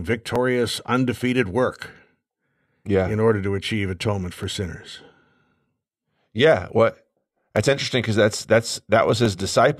victorious, undefeated work yeah. in order to achieve atonement for sinners? Yeah, what that's interesting because that's that's that was his disciples,